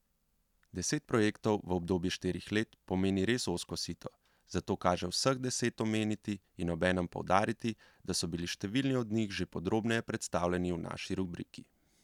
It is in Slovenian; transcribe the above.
Deset projektov v obdobju štirih let pomeni res ozko sito, zato kaže vseh deset omeniti in obenem poudariti, da so bili številni od njih že podrobneje predstavljeni v naši rubriki.